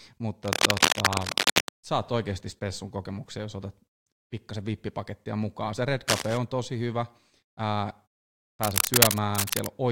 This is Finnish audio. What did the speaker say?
mutta tota, saat oikeasti spessun kokemuksen, jos otat pikkasen vippipakettia mukaan. Se Red Cafe on tosi hyvä. Ää, pääset syömään, siellä on